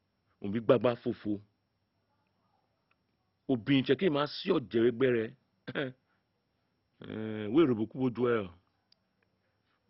awum gbi igagbafofo obiren itsekiri ma se oje we gbi ere ee ee we re ubo ku ubo ju were o